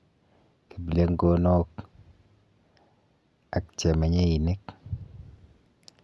kiplengonok ak chemenyeinik